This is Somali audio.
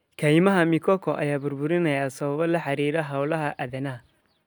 Kaymaha mikoko ayaa burburinaya sababo la xiriira hawlaha aadanaha.